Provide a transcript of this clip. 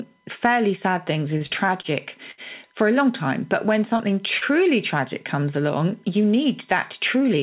fairly sad things as tragic for a long time, but when something truly tragic comes along, you need that truly,